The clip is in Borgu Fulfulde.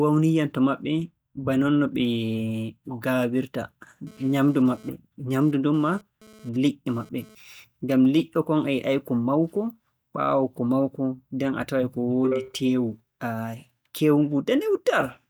waawnii yam to maɓɓe ba nonno ɓe ngaawirta. Nyaamndu maɓɓe, nyaamndu ndun maa, liƴƴi maɓɓe, ngam liƴƴo kon a yi'ay-ko mawko ɓaawo ko mawko nden a taway ko woodi teewu keewngu ndanewu taar,